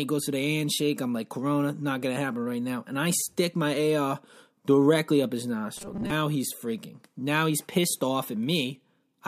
he goes to the handshake. I'm like, Corona, not gonna happen right now. And I stick my AR directly up his nostril. Now he's freaking. Now he's pissed off at me.